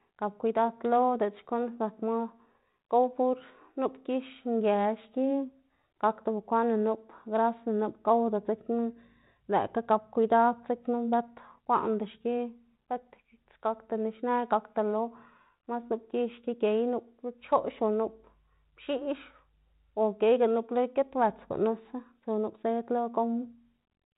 gap kwidad lo diꞌltsa xkuꞌn sdzakga gow pur nup gix nge xki, gakda bekwaꞌn ni nup gras ni nup gowda, dzekna lëꞌkga gap kwidad dzekna bëtkwaꞌnda xki bët gakda nixnë gakda lo, mas nup gix xki gey nup lchoꞌx o nup px̱iꞌx o geyga nup lo lgit wëts gunusa tsu nup zëd lo gowma.